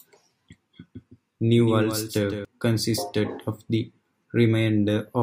New Ulster consisted of the remainder